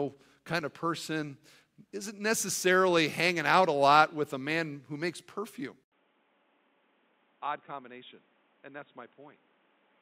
kind of person isn't necessarily hanging out a lot with a man who makes perfume. Odd combination. And that's my point.